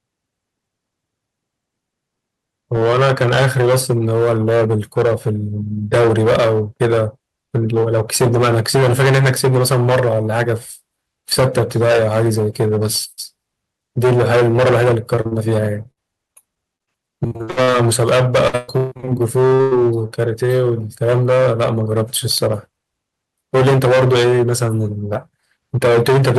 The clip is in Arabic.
هو انا كان اخري بس ان هو اللعب الكرة في الدوري بقى وكده لو لو كسبنا بقى انا كسبنا انا فاكر ان احنا كسبنا مثلا مرة ولا حاجة في في ستة ابتدائي او حاجة زي كده بس دي الوحيدة المرة الوحيدة اللي اتكرمنا فيها يعني انما مسابقات بقى كونج فو وكاراتيه والكلام ده لا ما جربتش الصراحة قول لي انت برضو ايه مثلا لا انت قلت لي انت